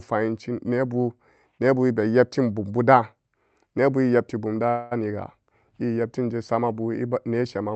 fahincin neebu, neebu ebe-yep tin bunbu da'an nebu nebu eyepti bumbu da'ani ga eyeptinje samabu eba-nesheman